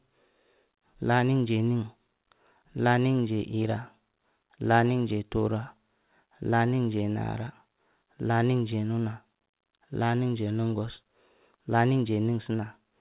laaningje ning, laaningje iiraa, laaningje tooraa, laaningje naraa, laaningje nunaa, laaningje nunwas, laaningje